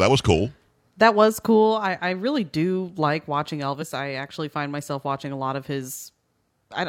That was cool. That was cool. I, I really do like watching Elvis. I actually find myself watching a lot of his. I,